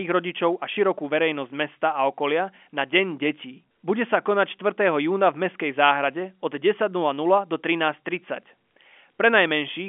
rodičov a širokú verejnosť mesta a okolia na Deň detí. Bude sa konať 4. júna v Mestskej záhrade od 10.00 do 13.30. Pre najmenších